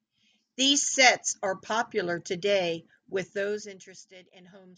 These sets are popular today with those interested in